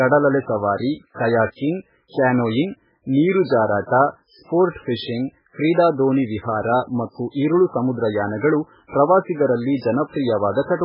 ಕಡಲಲೆ ಸವಾರಿ, kayaking, canoeing, ನೀರುಜಾರಾಟ, sport fishing, ಕ್ರೀಡಾದೋಣಿ ವಿಹಾರ ಮತ್ತು ಇರುಳು ಸಮುದ್ರಯಾನಗಳು ಪ್ರವಾಸಿಗರಲ್ಲಿ ಜನಪ್ರಿಯವಾದ